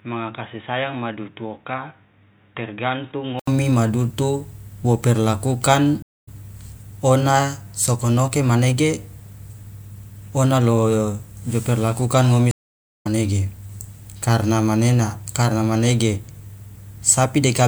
manga kasi sayang ma dutu oka tergantung ngomi ma dutuona wo perlakukan ona sokonoke manege ona lo jo perlakukan ngomi sokomanege karna manena karna manege sapi de